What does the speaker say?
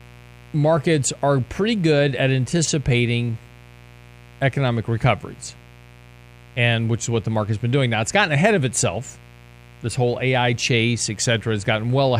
markets are pretty good at anticipating economic recoveries, and which is what the market's been doing. Now, it's gotten ahead of itself. This whole AI chase, et cetera, has gotten well